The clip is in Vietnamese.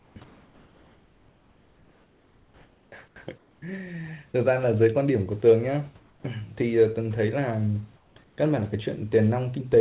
thực ra là dưới quan điểm của Tường nhá thì ờ, từng thấy là căn bản là cái chuyện tiền nong kinh tế